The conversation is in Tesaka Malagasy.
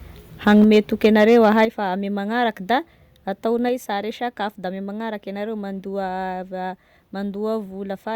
hagnome toky agnareo ahay fa ame magnaraky da ataonay sara e sakafo da ame magnaraky e nareo mandoa v- mandoa vola fa